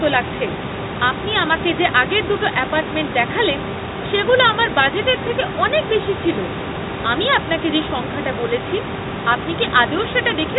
লাগছে। আপনি আমাকে যে আগের দুটো অ্যাপার্টমেন্ট দেখালেন সেগুলো আমার বাজেটের থেকে অনেক বেশি ছিল। আমি আপনাকে যে সংখ্যাটা বলেছি, আপনি কি আদৌ সেটা